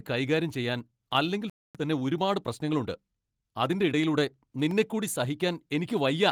കൈകാര്യം ചെയ്യാൻ അല്ലെങ്കിൽത്തന്നെ ഒരുപാട് പ്രശ്നങ്ങളുണ്ട്, അതിൻ്റെ ഇടയിലൂടെ നിന്നെക്കൂടി സഹിക്കാൻ എനിക്ക് വയ്യ!